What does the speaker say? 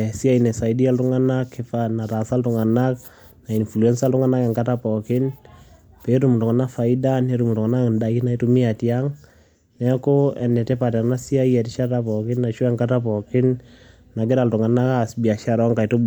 esiai naisaidia iltunganak enetaasa iltunganak. nai influencer iltunganak enkata pookin. pee etum iltunganak faida. netum iltunganak idaiki naitumia tiang neeku entipat ena siai erishata pookin ashu enkata pookin nagira iltunganak aas biashara oonkaitubulu